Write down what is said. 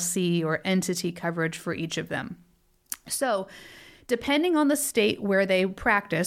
LLC or entity coverage for each of them. So, depending on the state where they practice